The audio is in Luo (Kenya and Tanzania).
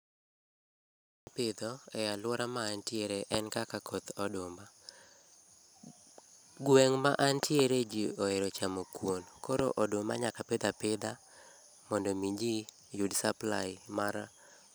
mipidho e aluora ma antiere en kaka koth oduma. Gweng' ma antiere ji oere chamo kuon koro, oduma nyaka pidh apidha mondo mi jii yud supply mar